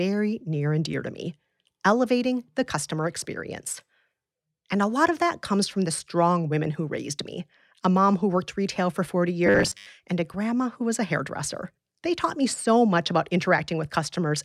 very near and dear to me elevating the customer experience. And a lot of that comes from the strong women who raised me a mom who worked retail for 40 years, and a grandma who was a hairdresser. They taught me so much about interacting with customers